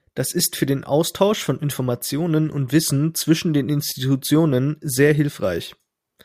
Das ist für den Austausch von Informationen und Wissen zwischen den Institutionen sehr hilfreich.